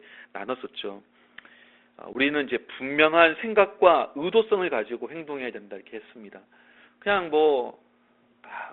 나눴었죠. 어, 우리는 이제 분명한 생각과 의도성을 가지고 행동해야 된다 이렇게 했습니다. 그냥 뭐 아,